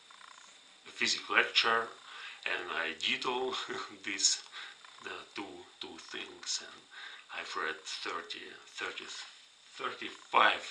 a physics lecture, and I did all these two, two things, and I've read 30, 30, 35